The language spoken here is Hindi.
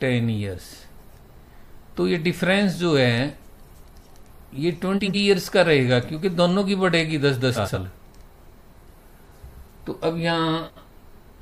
टेन ईयर्स तो ये डिफरेंस जो है ये ट्वेंटी ईयर्स का रहेगा क्योंकि दोनों की बढ़ेगी दस दस साल तो अब यहाँ